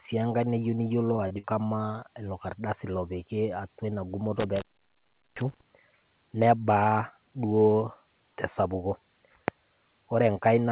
sii enkae niyeu niyiolou kamaa ilo kardasi lopiki inagumoto nebaa duo tesapuko ore enkae